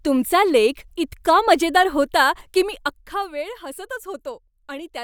तुमचा लेख इतका मजेदार होता की मी अख्खा वेळ हसतच होतो आणि